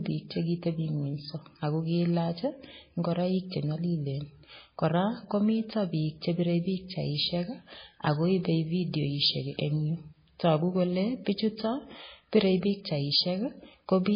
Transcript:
piik che kiteping'wenso ako kiilach ng'oroik che nyalilen. Kora komito piik che pirei pichaishek, ako ipei vidioishe engyu. Tagu kole piichutok pirei pichaishek ko